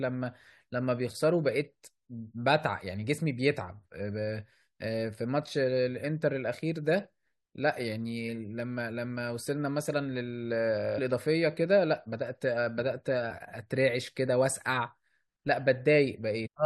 لما لما بيخسروا بقيت بتعب يعني جسمي بيتعب آه، ب- آه، في ماتش الانتر الاخير ده لا يعني لما لما وصلنا مثلا الاضافيه كده لا بدات بدات اترعش كده واسقع لا بتضايق بقيت